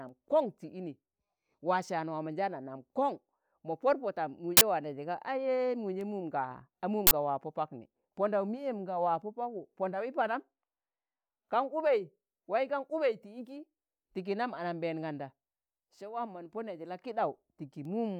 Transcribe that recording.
nam koṇ ti ini, waa saan waamonjaana nam koṇ, mo pod po tam muje wa neji ga aiyee̱!!! muje mum ga, a mum ga waa pọ pakni pọndau miyem ga waa pọ pakwu. Pondawi padam kaṇ ubei, wai gan ubei ti iki, ti ki nam anambeen kanda se waamon pọ neeji la'kiɗau ti ki mum